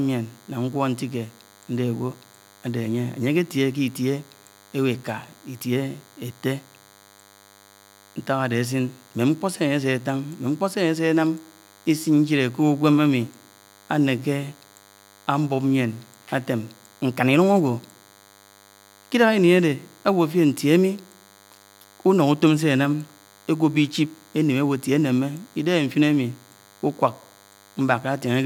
yien lá ngwo ntike nde ágwo áse ánye ánye áketie k'itie eká itie ette nták áde ásin jile kè úgwém ámi áneke ábop mien átem nkọn ilúng ágwo kidáhá ini áde, áwo fien tie mi úno útọm se ánám eguọbọ ichib enim ewo tie némé idéhé ṇfin ámi ukwak mbákálá átihéke